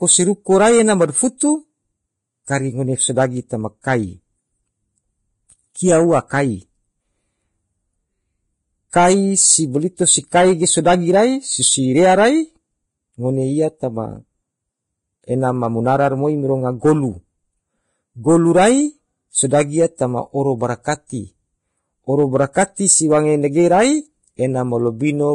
seruko rai ena madifutu kari ngone sodagi tama kai kia ua kai, kai si bilito si kai ge sodagi rai su si rea rai ngone ia tama ena ma munara rimoi mironga golu, golu rai sodagi ya tama `oro barakati oro barakati se wange nege rai ena molobino